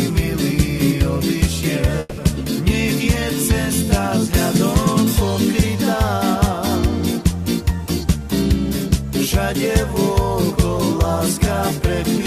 milý odišiel, nech je cesta vzhľadom pokrytá. Všade vôkol láska prekrytá.